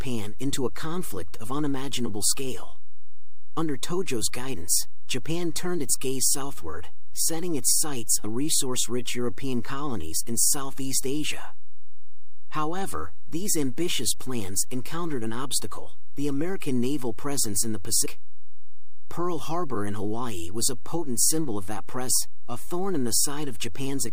Japan into a conflict of unimaginable scale. Under Tojo's guidance, Japan turned its gaze southward, setting its sights the resource-rich European colonies in Southeast Asia. However, these ambitious plans encountered an obstacle, the American naval presence in the Pacific. Pearl Harbor in Hawaii was a potent symbol of that presence, a thorn in the side of Japan's